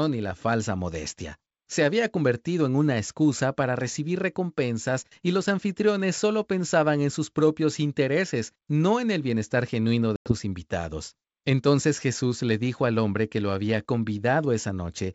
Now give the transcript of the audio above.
y la falsa modestia. Se había convertido en una excusa para recibir recompensas y los anfitriones solo pensaban en sus propios intereses, no en el bienestar genuino sus invitados. Entonces Jesús le dijo al hombre que lo había convidado esa noche